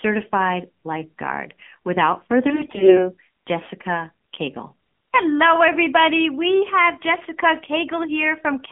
certified lifeguard. Without further ado, Jessica Kagle. Hello, everybody. We have Jessica Kagle here from